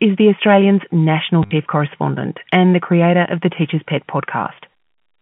is the Australian's national chief correspondent and the creator of the Teacher's Pet podcast.